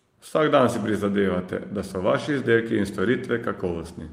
Vsak dan si prizadevate, da so vaši izdelki in storitve kakovostni.